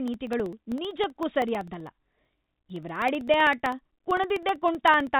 ನೀತಿಗಳು ನಿಜಕ್ಕೂ ಸರಿಯಾದ್ದಲ್ಲ, ಇವ್ರಾಡಿದ್ದೇ ಆಟ, ಕುಣ್ದಿದ್ದೇ ಕುಣ್ತ